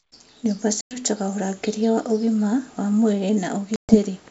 Nyũmba cirutaga ũrangĩria wa ũgima wa mwĩrĩ na ũgitĩri.